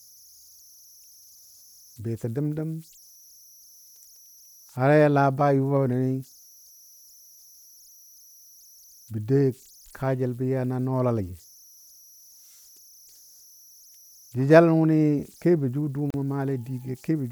bətɔ dəm dəm har ya la bayʊbabɔ nəni bə dou kaajəl bə ya na nɔɔlali jəjalən wʊni kebɔ jʊ dʊʊmɔ maale digə kebɔ